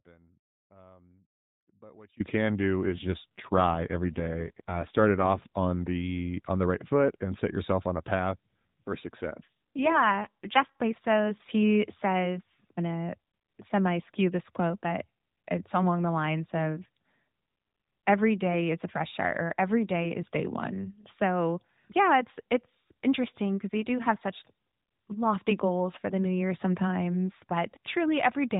happen. you can do is just try every day. Uh, start it off on the on the right foot and set yourself on a path for success. Yeah, Jeff Bezos he says I'm gonna semi skew this quote, but it's along the lines of every day is a fresh start or every day is day one. So yeah, it's it's interesting because you do have such lofty goals for the new year sometimes, but truly every